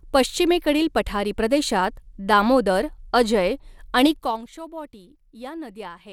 पश्चिमेकडील पठारी प्रदेशात दामोदर अजय आणि कॉङ्गशॉबॉटी या नद्या आहेत.